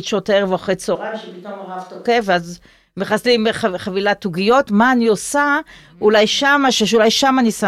שעות הערב או אחרי צהריים, שפתאום הרב תוקף, ואז מחסלים חבילת עוגיות, מה אני עושה, אולי שמה, שאולי שמה אני שמה